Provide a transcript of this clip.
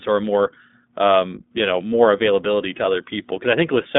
or a more um, you know more availability to other people. Because I think with